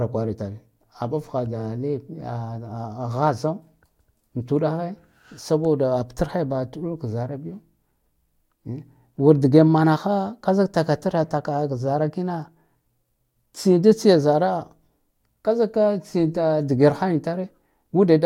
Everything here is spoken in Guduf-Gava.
kwarakwaritar aɓagha da ghazo an tuɗagha saboda abtargheba ha tɗulk zara biyo wur dgna manaha ka zik takatrakaha k zara kina tsida tsiya zaea ka zika tsiya da dik arhanitare ngude da